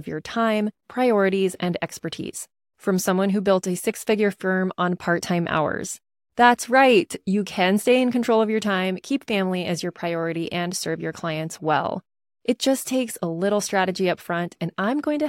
your time, priorities, and expertise from someone who built a six figure firm on part time hours. That's right, you can stay in control of your time, keep family as your priority, and serve your clients well. It just takes a little strategy up front, and I'm going to